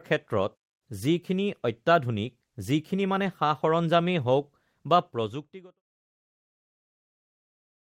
ক্ষেত্ৰত uhh যিখিনি uhh অত্যাধুনিক যিখিনি মানে uhh সা-সৰঞ্জামেই হওক বা প্ৰযুক্তিগত হেৰিয়েই হওক সেইখিনি ক্ষেত্ৰত